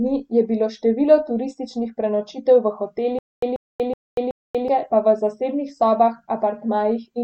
dni je bilo število turističnih prenočitev v hotelih, pa v zasebnih sobah, apartmajih